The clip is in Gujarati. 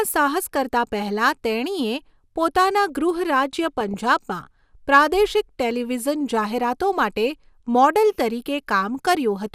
સાહસ કરતા પહેલાં તેણીએ પોતાના ગૃહ રાજ્ય પંજાબમાં પ્રાદેશિક ટેલિવિઝન જાહેરાતો માટે મોડલ તરીકે કામ કર્યું